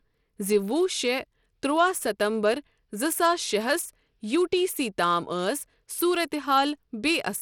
زِ وُہ شےٚ، ترٚوا ستمبر زٕ ساس شےٚہس یوٗ ٹی سی تام ٲس صورتحال بے اثر